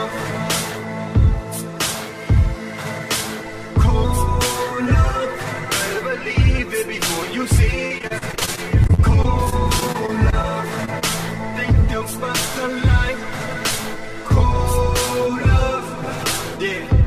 you see ya. cold love, think about the life. cold love, yeah.